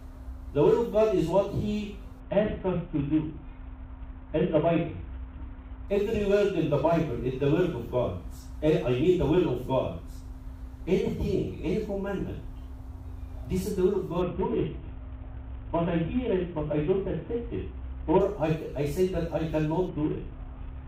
The will of God is what He asks us to do in the Bible. Every word in the Bible is the will of God. I mean the will of God. Anything, any commandment, this is the will of God, do it. But I hear it, but I don't accept it. Or I, I say that I cannot do it.